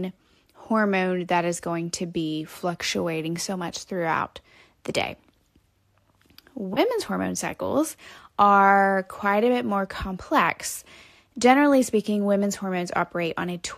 hormone that is going to be fluctuating so much throughout the day. Women's hormone cycles are quite a bit more complex. Generally speaking, women's hormones operate on a